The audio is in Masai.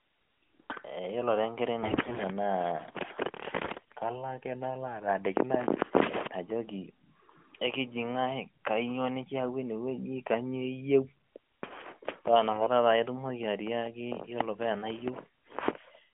Iyolo taa enkerai naijo ina naa kalo ake nalo ataaniki najoki ekiji ing'ae najoki ekiji ing'ae kainyioo nikiewua ineweji kanyioo iyeu paa inakata taa itumoki atiaki iropiya iyeu